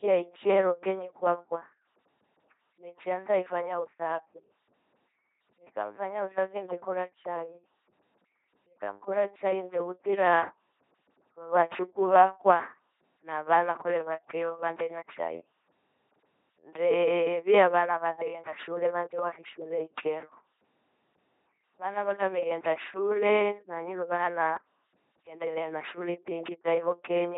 ikero kenyi kakwa nichianze ifanya usafi, nikamfanya usafi nde kora chai. Nikamkora chai ndewitiraa vachuku vakwa na vana kolevakeo vandenywa chai. Ndevia vana vandenghenda shule vandewahi shule ikerwa. Vana vakamighenda shule nalinyuvaha na endelea na shughuli tingi tahio kenyi